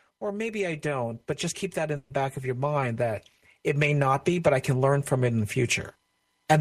or maybe I don't, but just keep that in the back of your mind that it may not be, but I can learn from it in the future. And